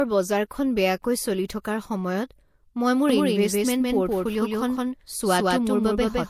বজাৰখন বেয়াকৈ চলি থকাৰ সময়ত মই মোৰ ইনভেষ্টমেণ্ট পৰ্টফলিঅ'খন চোৱাটো মোৰ বাবে